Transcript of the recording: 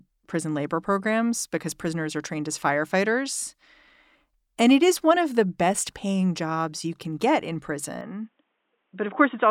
prison labor programs because prisoners are trained as firefighters. And it is one of the best paying jobs you can get in prison. But of course, it's